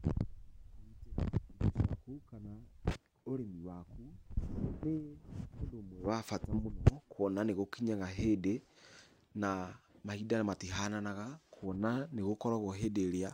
wa indo ciaku kana ũrĩmi waku nĩ ũndũ ũmwe wa bata mũno kuona nĩ gũkinyaga hĩndĩ na mahinda matihananaga. Kuona nĩ gũkoragwo hĩndĩ irĩa